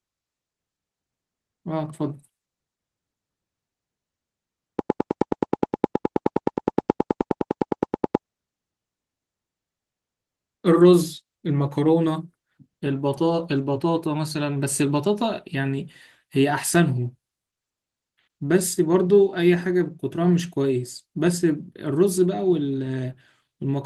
اه اتفضل الرز المكرونة البطاطا البطاطا مثلا بس البطاطا يعني هي أحسنهم بس برضو اي حاجة بكترها مش كويس بس الرز بقى وال- والمكرونة